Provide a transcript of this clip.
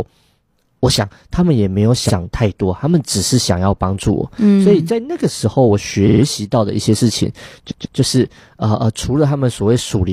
我想他们也没有想太多，他们只是想要帮助我。嗯，所以在那个时候，我学习到的一些事情，就是呃呃，除了他们所谓属灵